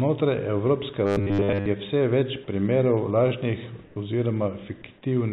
Znotraj Evropske unije je vse več primerov lažnih oziroma fiktivnih